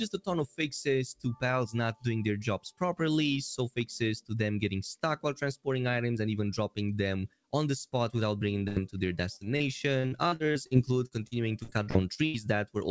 just a ton of fixes to pals not doing their jobs properly, so fixes to them getting stuck while transporting items and even dropping them on the spot without bringing them to their destination. Others include continuing to cut down trees that were